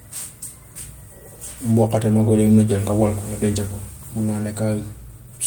Mboq tam mun ko dee mun a jël nga wol ko nga denc ko, mun naa nekka